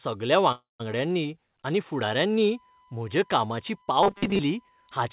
सगल्या वांगड्यांनी आनी फुडाऱ्यांनीय म्हज्या कामाची पावती दिली हाचेसारकी